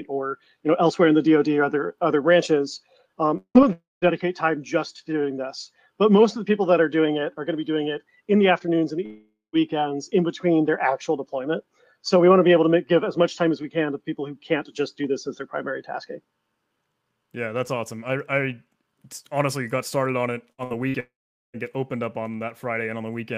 or you know elsewhere in the DoD or other other branches. Um, some of dedicate time just to doing this. But most of the people that are doing it are going to be doing it in the afternoons and the weekends in between their actual deployment. So we want to be able to make, give as much time as we can to people who can't just do this as their primary tasking. Eh? Yeah, that's awesome. I, I honestly got started on it on the weekend think it opened up on that Friday and on the weekend.